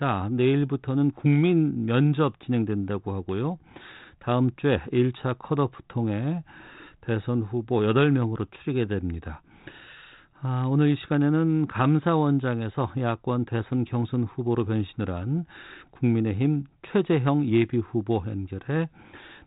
내일부터는 국민 면접 진행된다고 하고요. 다음 주에 1차 컷오프 통해 대선 후보 8명으로 추리게 됩니다. 아, 오늘 이 시간에는 감사원장에서 야권 대선 경선 후보로 변신을 한 국민의힘 최재형 예비 후보 연결해